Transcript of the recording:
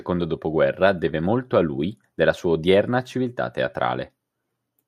secondo dopoguerra deve molto a lui della sua odierna civiltà teatrale.